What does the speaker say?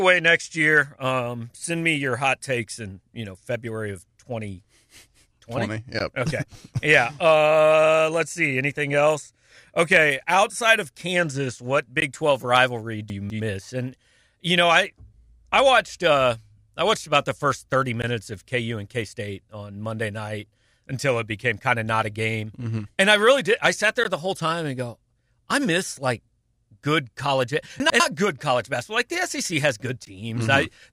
away next year. Um, send me your hot takes in you know February of 2020. 20, yep. Okay. yeah. Uh, let's see. Anything else? Okay. Outside of Kansas, what Big 12 rivalry do you miss? And you know, I I watched. Uh, I watched about the first 30 minutes of KU and K State on Monday night until it became kind of not a game. Mm-hmm. And I really did. I sat there the whole time and go, I miss like good college and not good college basketball. Like the SEC has good teams. Mm-hmm. I,